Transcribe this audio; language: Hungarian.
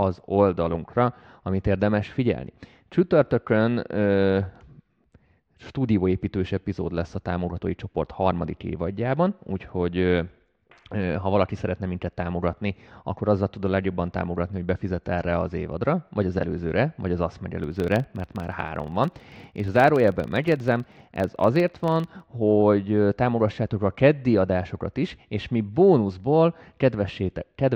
az oldalunkra, amit érdemes figyelni. Csütörtökön ö, stúdióépítős epizód lesz a támogatói csoport harmadik évadjában, úgyhogy ö, ha valaki szeretne minket támogatni, akkor azzal tudod a legjobban támogatni, hogy befizet erre az évadra, vagy az előzőre, vagy az azt megelőzőre, mert már három van. És az árójelben megjegyzem, ez azért van, hogy támogassátok a keddi adásokat is, és mi bónuszból